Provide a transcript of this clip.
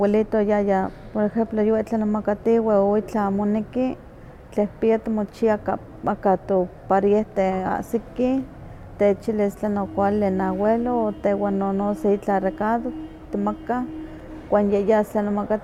noabuelito yaya por ejemplo yuwi tlanemakatiweh o itlah moneki, tlehpia timochia aka aka topariehte asikih, techilis tlen okualili noawelo o tehwan nono seitla recado timaka, cuando yayas tlanemakatin,